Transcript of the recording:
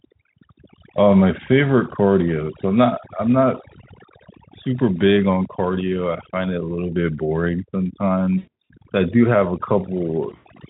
Uh, my favorite cardio. So I'm not I'm not super big on cardio. I find it a little bit boring sometimes. So I do have a couple